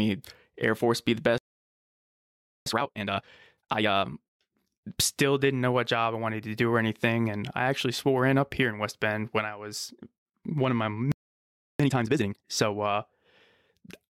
me Air Force be the best route, and uh, I um, still didn't know what job I wanted to do or anything. And I actually swore in up here in West Bend when I was one of my many times visiting. So uh,